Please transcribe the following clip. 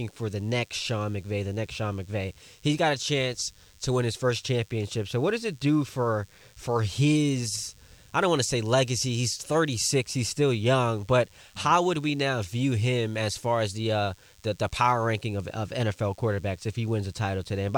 for the next Sean McVay, the next Sean McVay. He's got a chance to win his first championship. So what does it do for for his I don't want to say legacy. He's 36. He's still young. But how would we now view him as far as the uh, the, the power ranking of, of NFL quarterbacks if he wins a title today? And